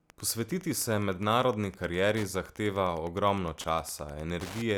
Posvetiti se mednarodni karieri zahteva ogromno časa, energije